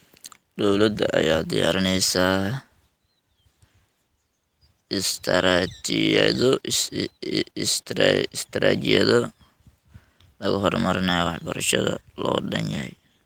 Dowladda ayaa diyaarinaysa istaraatiijiyado lagu horumarinayo waxbarashada loo dhan yahay.